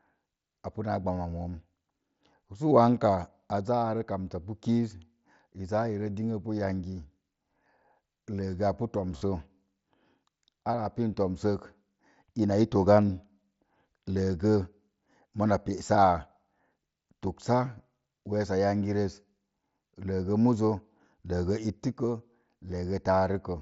api naa gbam ma noom. su wankaa a za sə a kamsa pu kiz i zaa i digə pu yangi legə a pii toms se ar a pin tomssek in tosan lee gə mona pè sàá toogsa wasa yangi rə. Legə muzo legə ittiku legə tariko